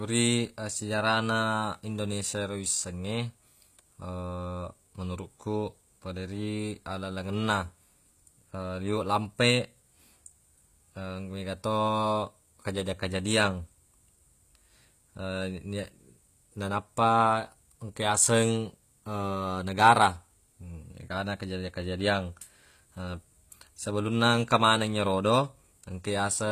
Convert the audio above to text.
ri sejarana indonesia ro wissengnge menuruq ku pole ri allalenna liweq lampe mega to kajadia-kajadiang nia- nanappa engka yaseng negara he egana kejadia-kejadiang. He sebelunna engka maneng yerodo engka yaseng